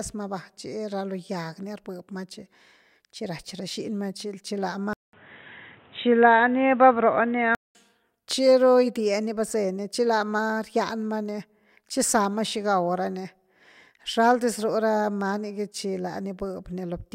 ma va tchi ra lo gyag ni rbëb ma tchi, tchi rach ra shiny ma tchi láma, tchi lany va broh ni ah chiru gydie ni base ni tchi lama rgyan ma ni, chiza ma xi gau ra ni. rxal dis ru ra many gi tchi la ni bëb ni lo